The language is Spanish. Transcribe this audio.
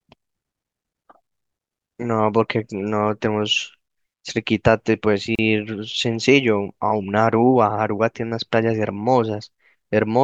No, porque no tenemos cerquita, te puedes ir sencillo a una Aruba. Aruba tiene unas playas hermosas, hermosas,